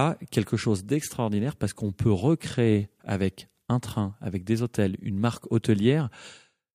là quelque chose d'extraordinaire parce qu'on peut recréer avec un train, avec des hôtels, une marque hôtelière,